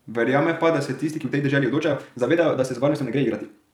Verjame pa, da se tisti, ki v tej deželi odločajo, zavedajo, da se z varnostjo ne gre igrati.